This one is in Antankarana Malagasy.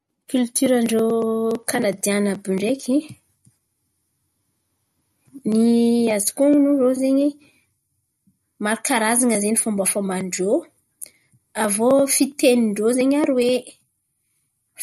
Kilitiran-drô kanadiany àby io ndreky, ny azoko onon̈o irô zen̈y maro karazan̈a zen̈y fombafomban-drô. Aviô fitenin-drô zen̈y aroe